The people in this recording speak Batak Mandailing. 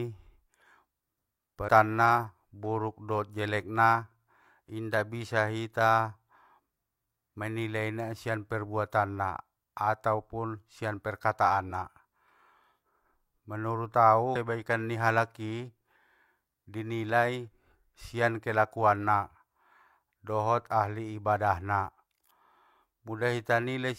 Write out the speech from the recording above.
perbuatan na, buruk dot jelekna, inda bisa hita menilai na sian perbuatan na, ataupun sian perkataan na, menurut au kebaikan ni halaki, dinilai sian kelakuan na, dohot ahli ibadah na, muda ita nilai